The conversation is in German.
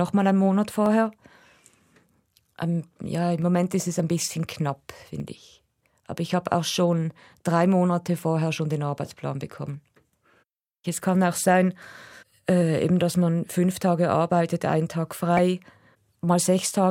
nochmal einen Monat vorher. Um, ähm, ja, im Moment ist es ein bisschen knapp, finde ich. Aber ich habe auch schon drei Monate vorher schon den Arbeitsplan bekommen. Es kann auch sein, äh, eben, dass man fünf Tage arbeitet, einen Tag frei, mal sechs Tage